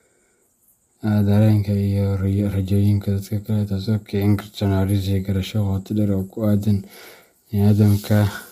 dareenka, iyo rajooyinka dadka kale, taasoo kicin karta naxariis iyo garasho qoto dheer oo ku aaddan bani’aadamka.